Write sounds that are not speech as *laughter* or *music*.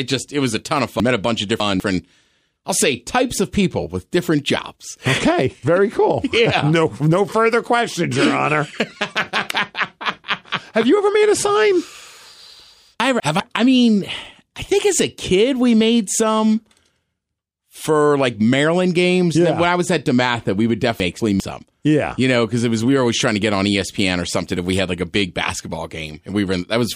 it just it was a ton of fun. Met a bunch of different I'll say types of people with different jobs. Okay, very cool. *laughs* yeah. No no further questions, Your Honor. *laughs* Have you ever made a sign? Have I ever I mean I think as a kid we made some for like Maryland games. Yeah. When I was at DeMatha, we would definitely make some. Yeah. You know, because it was, we were always trying to get on ESPN or something if we had like a big basketball game. And we were, in, that was